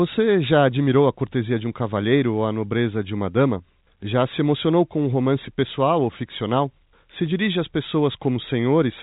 Você já admirou a cortesia de um cavalheiro ou a nobreza de uma dama? Já se emocionou com um romance pessoal ou ficcional? Se dirige às pessoas como senhor e